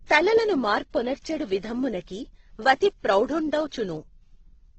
తలలను మార్పొనర్చెడు విధమ్మున కీ వతిప్రౌఢుఁడౌచు ను